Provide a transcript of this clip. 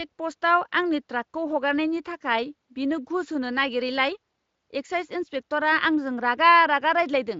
चेकप'स्टआव आंनि ट्राकखौ हगारनायनि थाखाय बिनो घुस होनो नागिरैलाय, एक्साइज इनस्पेक्टरआ आंजों रागा रागा रायज्लायदों।